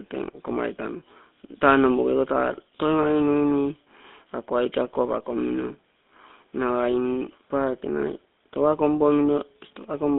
tee nkomma itammo, ta nomogego ta toi mani ako aike apakomino. Nagai mm pake nagai stoua kompomoni, stoua